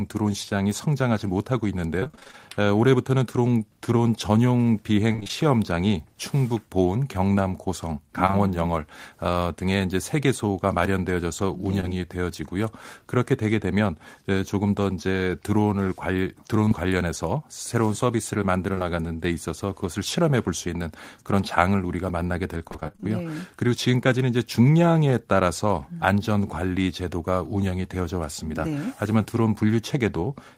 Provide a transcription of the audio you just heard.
드론 시장이 성장하지 못하고 있는데요. 올해부터는 드론, 드론 전용 비행 시험장이 충북 보은, 경남 고성, 강원 음. 영월 어, 등의 이제 세 개소가 마련되어져서 네. 운영이 되어지고요. 그렇게 되게 되면 조금 더 이제 드론을 관, 드론 관련해서 새로운 서비스를 만들어 나가는 데 있어서 그것을 실험해 볼 수 있는 그런 장을 우리가 만나게 될 것 같고요. 네. 그리고 지금까지는 이제 중량에 따라서 음. 안전 관리 제도가 운영이 되어져 왔습니다. 네. 하지만 드론 분류 체계도